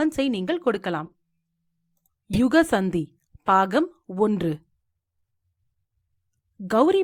கமெண்ட்ஸை நீங்கள் கொடுக்கலாம் யுக சந்தி பாகம் ஒன்று கௌரி